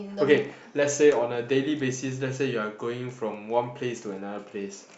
okay let's say on a daily basis let's say you are going from one place to another place